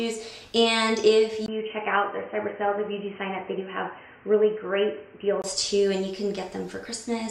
shoes. And if you check out their cyber sales, if you do sign up, they do have really great deals too, and you can get them for Christmas